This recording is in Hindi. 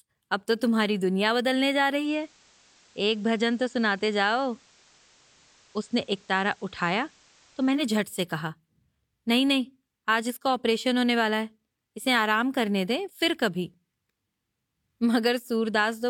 अब तो तुम्हारी दुनिया बदलने जा रही है एक भजन तो सुनाते जाओ उसने एक तारा उठाया तो मैंने झट से कहा नहीं नहीं आज इसका ऑपरेशन होने वाला है इसे आराम करने दें फिर कभी मगर सूरदास तो